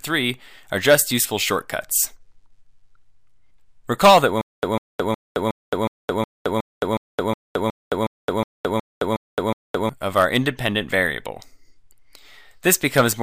3, are just useful shortcuts. Recall that when of our independent variable. This becomes